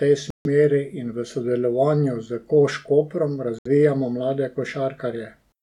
tej smeri in v sodelovanju s Koš Koprom razvijamo mlade košarkarje.